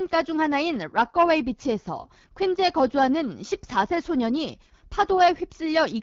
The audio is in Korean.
중 하나인 락거웨이 비치에서 퀸즈에 거주하는 14세 소년이 파도에 휩쓸려